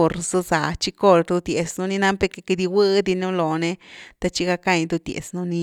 zaza tchi cor gidutiaz npu ni nap nú que queity giguidi nú lo ni te tchi gackan gidutiaz nú